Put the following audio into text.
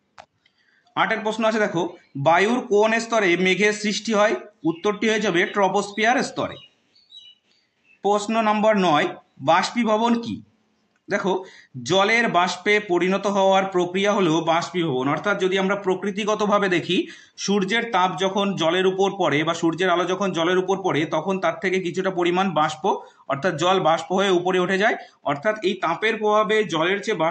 আটের প্রশ্ন আছে দেখো বায়ুর কোন স্তরে মেঘের সৃষ্টি হয় উত্তরটি হয়ে যাবে ট্রপোস্পিয়ার স্তরে প্রশ্ন নম্বর নয় বাষ্পীভবন কি দেখো জলের বাষ্পে পরিণত হওয়ার প্রক্রিয়া হলো বাষ্পীভবন অর্থাৎ যদি আমরা প্রকৃতিগতভাবে দেখি সূর্যের তাপ যখন জলের উপর পড়ে বা সূর্যের আলো যখন জলের উপর পড়ে তখন তার থেকে কিছুটা পরিমাণ বাষ্প অর্থাৎ জল বাষ্প হয়ে উপরে উঠে যায় অর্থাৎ এই তাপের প্রভাবে জলের চেয়ে